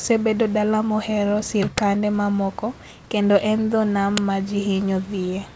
osebedo dala mohero sirkande mamoko, kendo en dho nam ma ji hinyo dhiye.